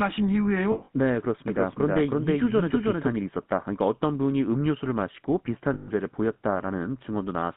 마신 이후에요? 네, 그렇습니다. 그런데 2주 전에도 비슷한 일이 있었다. 그러니까 어떤 분이 음료수를 마시고 비슷한 증세를 보였다라는 증언도